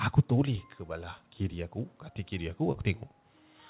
Aku toleh ke belah kiri aku Kati kiri aku aku tengok